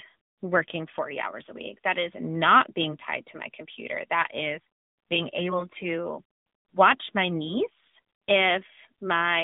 working 40 hours a week. That is not being tied to my computer. That is being able to watch my niece if my